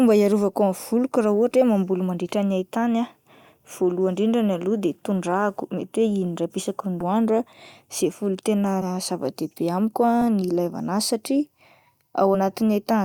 fomba hiarovako ny voliko raha ohatra hoe mamboly mandritra ny haitany aho, voalohany indrinadra aloha dia tondrahako mety hoe indraipa isaky ny roa andro ah izay voly tena zava-dehibe amiko ah ny ilaivana azy satria ao anatin'ny haitany